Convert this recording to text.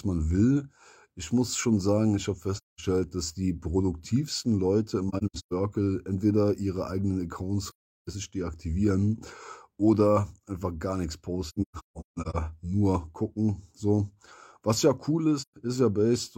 man will. Ich muss schon sagen, ich habe festgestellt, dass die produktivsten Leute in meinem Circle entweder ihre eigenen Accounts regelmäßig deaktivieren oder einfach gar nichts posten und äh, nur gucken. So. Was ja cool ist, ist ja based,